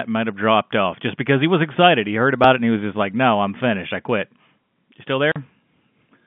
might have dropped off just because he was excited. He heard about it and he was just like, "No, I'm finished. I quit." You still there?